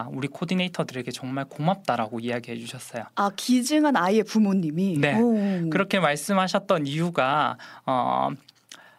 우리 코디네이터들에게 정말 고맙다라고 이야기해 주셨어요. 아, 기증한 아이의 부모님이 네. 오. 그렇게 말씀하셨던 이유가 어